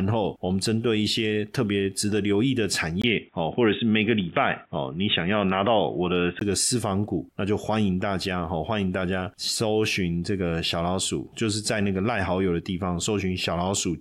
后我们针对一些特别值得留意的产业哦，或者是每个礼拜哦，你想要拿到我的这个私房股，那就欢迎大家哦，欢迎大家搜寻这个小老鼠，就是在那个赖好友的地方搜寻小老鼠